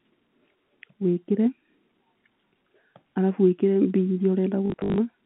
wĩkĩre arabu wĩkĩre mbia iria ũrenda gũtũma